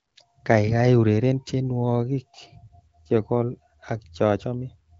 Kaikai ureren tiewokik chekol ak chachome